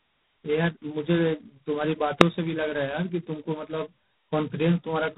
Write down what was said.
यार मुझे तुम्हारी बातों से भी लग रहा है यार कि तुमको मतलब कॉन्फिडेंस तुम्हारा